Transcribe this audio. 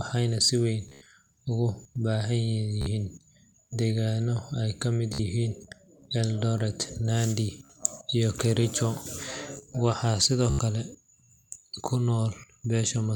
waxayna si weyn ugu badan yihiin deegaanno ay ka mid yihiin Eldoret, Nandi, iyo Kericho. Waxaa sidoo kale ku nool beesha